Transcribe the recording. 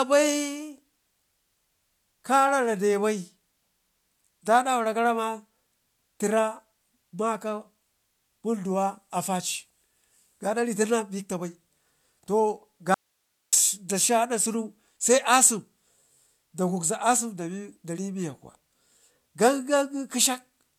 nabai karara debai da ɗaura gara ma təra maka mu nduwa afaci gaada ritun na bikta bai to shii aɗa sunu se a sem da gugza asem dari miyakuwa ƙanƙan ƙəshak,